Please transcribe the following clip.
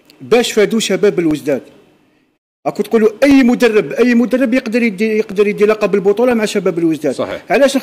باش فادو شباب الوزداد اكو تقولوا اي مدرب اي مدرب يقدر يدي يقدر يدي لقب البطوله مع شباب الوزداد صحيح علاش